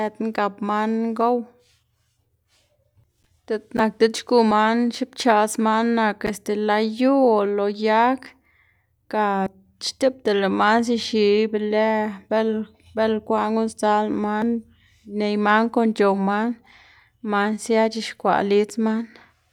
lëdna gap man ngow, diꞌt nak diꞌt xgu man xipchaꞌs man nak este lay yu o lo yag, ga tipta lëꞌ man zixi belë bel belkwaꞌn guꞌn sdzalna man ney man kon c̲h̲ow man, man sia c̲h̲ixkwaꞌ lidz man.